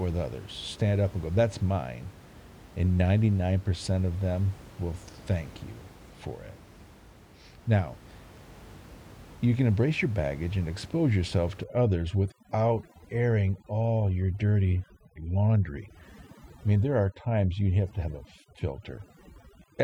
with others. Stand up and go, that's mine. And 99% of them will thank you for it. Now, you can embrace your baggage and expose yourself to others without airing all your dirty laundry. I mean, there are times you have to have a filter.